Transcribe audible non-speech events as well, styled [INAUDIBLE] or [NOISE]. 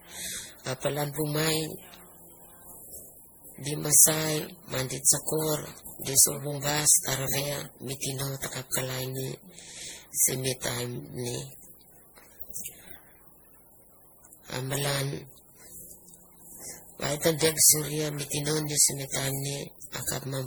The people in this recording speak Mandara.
A palan bu mai [NOISE] di masai ma di tsakor [NOISE] di suvu bas taravea mi tino ta kap kalai ni simi taim ni. A malan va i ta den suria mi tino misimi taim ni akap ma